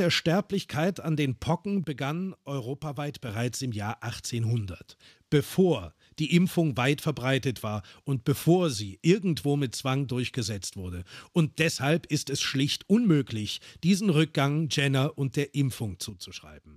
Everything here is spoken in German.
der Sterblichkeit an den Pocken begann europaweit bereits im Jahr 1800, bevor die Impfung weit verbreitet war und bevor sie irgendwo mit Zwang durchgesetzt wurde. Und deshalb ist es schlicht unmöglich, diesen Rückgang Jenner und der Impfung zuzuschreiben.